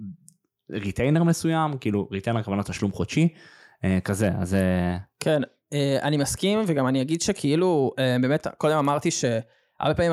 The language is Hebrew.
ריטיינר מסוים, כאילו ריטיינר כוונת תשלום חודשי, אה, כזה, אז... אה, כן, אה, אני מסכים, וגם אני אגיד שכאילו, באמת, קודם אמרתי שהרבה פעמים